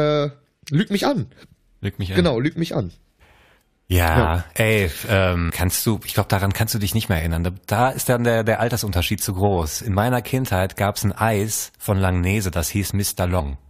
Äh, lüg mich an. Lüg mich an. Genau, lüg mich an. Ja, ja. ey, ähm, kannst du, ich glaube, daran kannst du dich nicht mehr erinnern. Da, da ist dann der, der Altersunterschied zu groß. In meiner Kindheit gab es ein Eis von Langnese, das hieß Mr. Long.